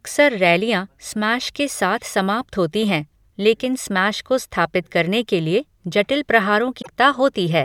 अक्सर रैलियाँ स्मैश के साथ समाप्त होती हैं, लेकिन स्मैश को स्थापित करने के लिए जटिल प्रहारों की आवश्यकता होती है।